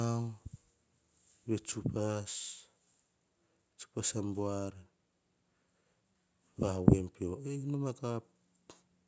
nao vets upas vets upa abuar, vavui em peo. Noma ka